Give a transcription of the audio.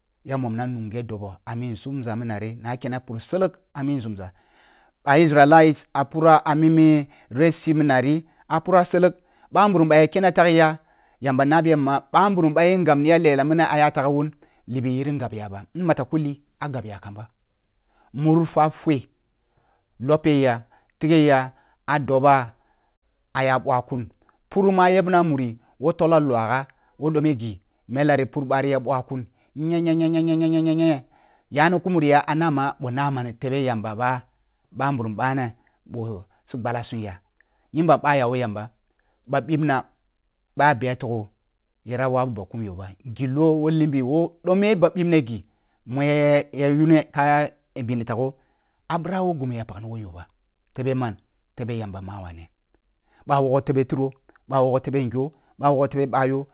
Ya momna nughe dobo ah mi nzumza min nari na kyena pur selek ami nzumza ba isrealite a pura ah mi mi red sea min na ri ah pura selek ɓa nburum ba ja kena teghi ya yamba na biya ma ɓanburum ba yin gabni ya mini lela aya tagha wun libi yirin gabya ba ni mata kuli ah gabya ɓa mur fa fine lope yah tighe ya ah doba aya nua kun pur mu a yebna ah muri woh tolo luah’a woh dome ghi mela ri pur bari ya bula ƙun yaru kuni ya ah na ma boh ni tabe yamba ba ɓanburum ba na boh su gbala sum ya nyimbam ɓa aya wo yamba ɓa bibna boh ah biya fogho yara wama ba ƙun yoa ba gillo woh limbi woh dome ba ɓibne ghi mu ya—ya yuni ka bini fagho a bira wonghi ya pagni woh yoh ba febe man tebi yamba mah ulane ba woghe tere firo ɓah wogho tebe ngyo ba wogho tebe ɓah yoh